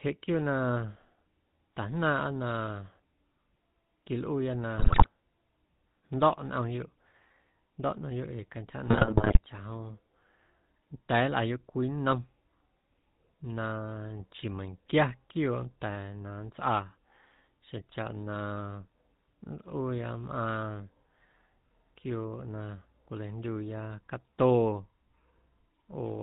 Jeꞌ quiooꞌ na tajnaaⁿꞌa na quilꞌuuyâ na jndo̱ꞌ nꞌomyoꞌ, jndo̱ꞌ nꞌomyoꞌ ee cantyja ꞌnaaⁿꞌ na chaꞌjom nnda̱a̱ nlꞌayoꞌ cwii nnom na nchii meiⁿnquia quiooꞌ nnda̱a̱ na nntsꞌaa xjeⁿchaꞌ na nlꞌuuya mꞌaaⁿ quiooꞌ na cwilajndyuuya catoo oo